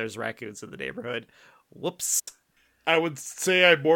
there's raccoons in the neighborhood. Whoops. I would say I mourn